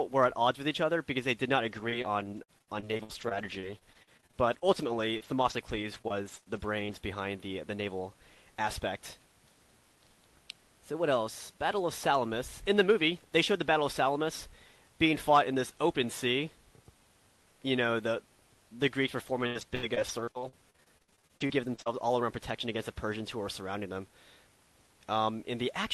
were at odds with each other because they did not agree on, on naval strategy. But ultimately, Themistocles was the brains behind the the naval aspect. So what else? Battle of Salamis. In the movie, they showed the Battle of Salamis being fought in this open sea. You know, the the Greeks were forming this big uh, circle to give themselves all around protection against the Persians who were surrounding them. Um, in the actual